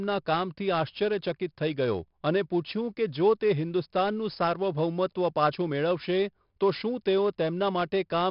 તેમના કામથી આશ્ચર્યચકિત થઈ ગયો અને પૂછ્યું કે જો તે હિન્દુસ્તાનનું સાર્વભૌમત્વ પાછું મેળવશે તો શું તેઓ તેમના માટે કામ